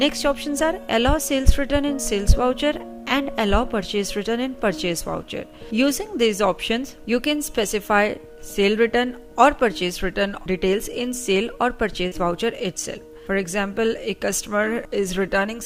Next options are allow sales return in sales voucher and allow purchase return in purchase voucher. Using these options, you can specify sale return or purchase return details in sale or purchase voucher itself. For example, a customer is returning